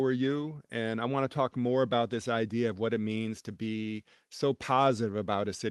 are you. And I want to talk more about this idea of what it means to be so positive about a city,